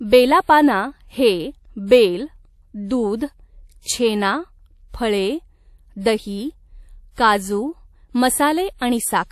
बेला पाना हे बेल, दूध, छेना, फळे, दही, काजू, मसाले आणि साखर